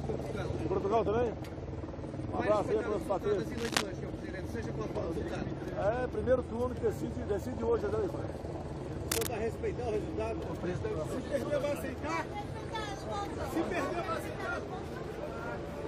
Portugal. Portugal também? Um abraço aí para os patentes. seja qual for o resultado. É, primeiro turno que decide, decide hoje as eleições. O senhor está respeitando o resultado? O presidente vai aceitar?